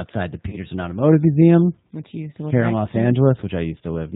outside the Petersen Automotive Museum, which he used to live here in Los to. Angeles, which I used to live